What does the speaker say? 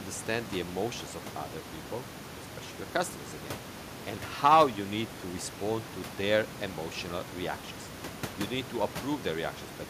understand the emotions of other people especially your customers again, and how you need to respond to their emotional reactions. You need to approve their reactions, but